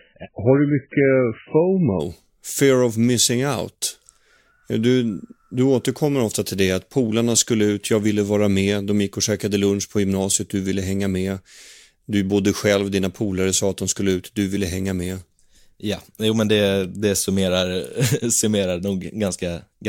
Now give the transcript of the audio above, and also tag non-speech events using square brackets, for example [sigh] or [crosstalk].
Har du mycket FOMO, fear of missing out? Du, du återkommer ofta till det att polarna skulle ut, jag ville vara med, de gick och käkade lunch på gymnasiet, du ville hänga med. Du bodde själv, dina polare sa att de skulle ut, du ville hänga med. Ja, jo men det, det summerar, [laughs] summerar nog ganska,